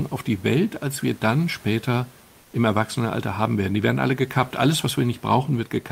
auf die Welt, als wir dann später im Erwachsenenalter haben werden. Die werden alle gekappt. Alles, was wir nicht brauchen, wird